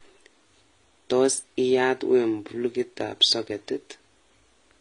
Tos iyaat wemo plukitab soketit